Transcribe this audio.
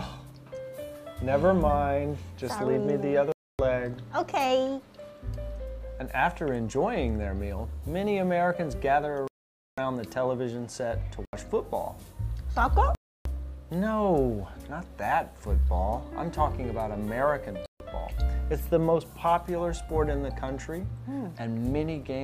Oh, never mind. Just Sorry. leave me the other leg. Okay and after enjoying their meal, many Americans gather around the television set to watch football. Soccer? No, not that football. I'm talking about American football. It's the most popular sport in the country, mm. and many games